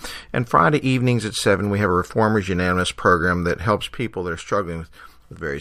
and Friday evenings at 7, we have a Reformers Unanimous program that helps people that are struggling with, with various